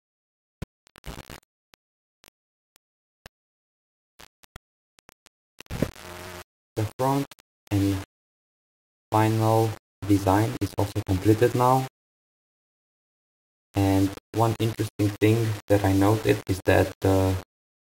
The front and final design is also completed now. And one interesting thing that I noted is that uh,